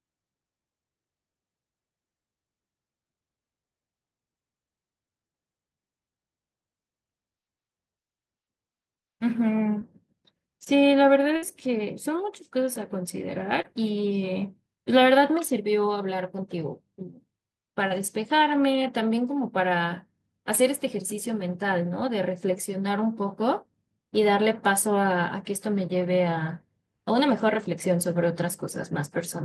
Ujú. Sí, la verdad es que son muchas cosas a considerar y la verdad me sirvió hablar contigo. para despejarme, también como para hacer este ejercicio mental, ¿no? De reflexionar un poco y darle paso a, a que esto me lleve a, a una mejor reflexión sobre otras cosas más